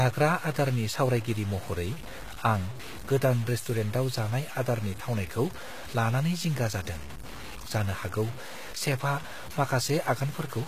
जाग्रा आदारनि सावरायगिरि महरै, आं गोदान रेस्टुरेन्टआव जानाय आदारनि थावनायखौ लानानै जिंगा जादों। जानो हागौ चेफआ माखासे आगानफोरखौ